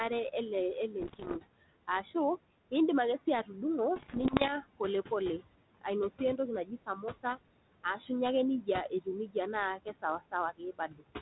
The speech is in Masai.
aare ele, ele elendimu . Ashu indim akesi atudungo ninya pole pole ainosie entoki naji samosa ashu inya ake etiu neji naa kesawasawa ake bado.